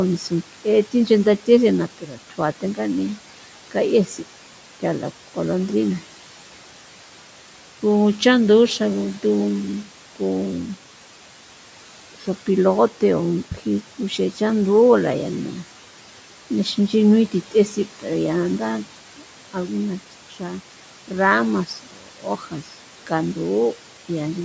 niso nk'e thi nche ndathe sena pero tjua tegar'ni kayesi yala gulondrinas guchandu xra gutun ku zopilote o nguji uxee chandula yana nexin nchi nuithi th'esi pero yaa nda algunas xra ramas o hojas, candu' yaa nche